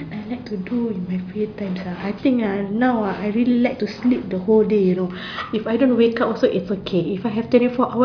I like to do in my free times ah I think ah now ah I really like to sleep the whole day you know if I don't wake up also it's okay if I have twenty four hours